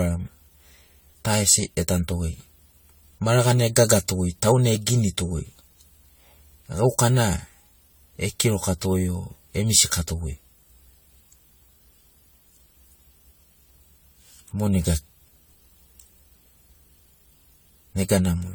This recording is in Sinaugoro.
ta asi getanutogoi maragana egagatogoi tauna eginitogoi gaukana ekirokatogoi emisikatogoi mo nega nega namona